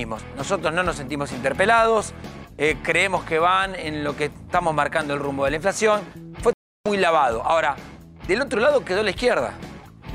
mismos. Nosotros no nos sentimos interpelados, eh, creemos que van en lo que estamos marcando el rumbo de la inflación. Fue muy lavado. Ahora, del otro lado quedó la izquierda.